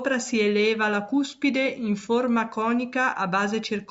Sopra si eleva la cuspide in forma conica a base